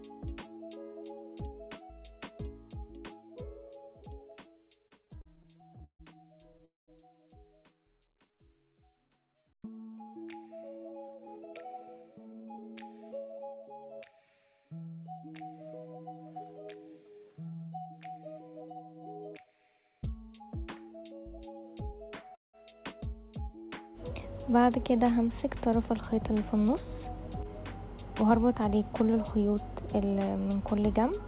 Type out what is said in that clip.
بعد كده همسك طرف الخيط اللي في النص وهربط عليه كل الخيوط اللي من كل جنب